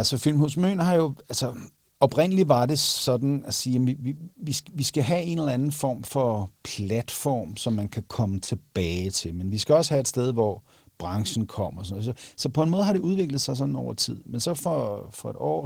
altså, Filmhus Møn har jo, altså, oprindeligt var det sådan at sige, at vi, vi, vi skal have en eller anden form for platform, som man kan komme tilbage til, men vi skal også have et sted, hvor branchen kommer. Sådan noget. Så, så på en måde har det udviklet sig sådan over tid. Men så for, for et år